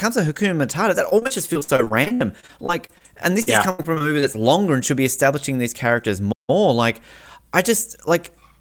comes to Hakuna Matata, that almost just feels so random. Like and this yeah. is coming from a movie that's longer and should be establishing these characters more. Like I just like